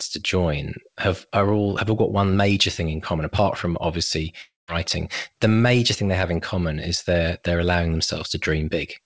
to join have are all have all got one major thing in common, apart from obviously writing. The major thing they have in common is they're they're allowing themselves to dream big